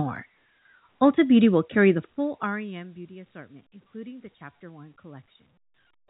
more. Ulta Beauty will carry the full REM beauty assortment, including the Chapter 1 collection.